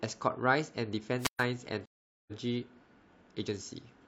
Ascot Rise and Defence Science and Technology Agency